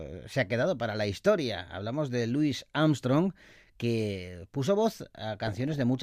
eh, se ha quedado para la historia. Hablamos de Louis Armstrong que puso voz a canciones de muchas